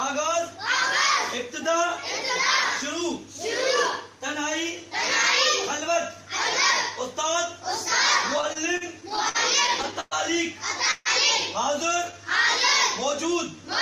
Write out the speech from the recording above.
आगाज इब्तदा मौजूद